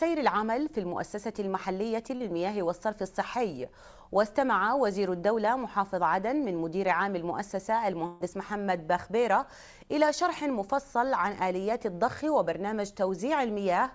سير العمل في المؤسسة المحلية للمياه والصرف الصحي واستمع وزير الدولة محافظ عدن من مدير عام المؤسسة المهندس محمد باخبيرة إلى شرح مفصل عن آليات الضخ وبرنامج توزيع المياه